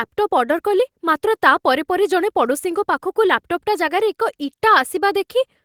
laptop order କଲି, ମାତ୍ର ତା' ପରେ ପରେ ଜଣେ ପଡ଼ୋଶୀଙ୍କ ପାଖକୁ ଲାପ୍ଟପ୍ ଜାଗାରେ ଏକ ଇଟା ଆସିବା ଦେଖି